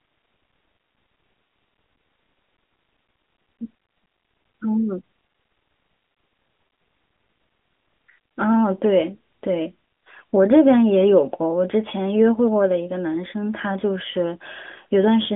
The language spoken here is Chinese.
嗯，嗯，对对，我这边也有过，我之前约会过的一个男生，他就是有段时